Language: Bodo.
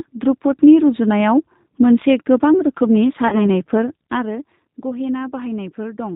ध्रुपदनि रुजुनायाव मोनसे गोबां रोखोमनि साजायनायफोर आरो गहेना बाहायनायफोर दं।